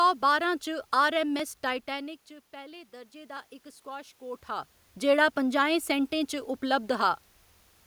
बारां च, RMS. Titanic च पैह्‌‌ले दरजे दा इक स्क्वैश कोर्ट हा, जेह्‌‌ड़ा पंजाहें सेंटे च उपलब्ध हा।